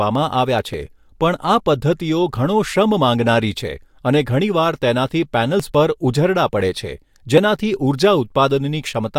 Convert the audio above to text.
કરવામાં આવ્યા છે પણ આ પદ્ધતિઓ ઘણો શ્રમ માંગનારી છે અને ઘણીવાર તેનાથી પૅનલ્સ પર ઉઝરડા પડે છે, જેનાથી ઉર્જા ઉત્પાદનની ક્ષમતા